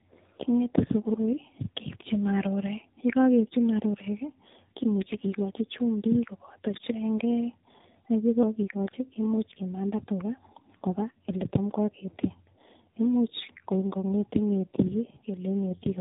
Kingete subui keipchi marurek, ye kogeipchi marurek kimuche kigochi chumbik koboto chengek, ak ye kogikochi kemuche kimanda tuga koba ele tam koageten. Imuch kor ingong'ete ng'etik kelenchi ng'etik